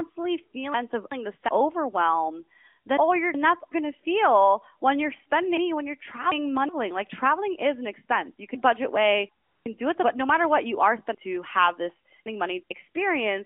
constantly feeling the sense of overwhelm, then that's all you're going to feel when you're spending money when you're traveling. Like traveling is an expense. You can do it the budget way but no matter what, you are spending money to have this experience.